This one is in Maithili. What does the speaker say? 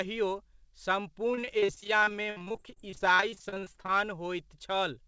कहिओ सम्पूर्ण एशियामे मुख्य ईसाइ संस्थान होइत छल।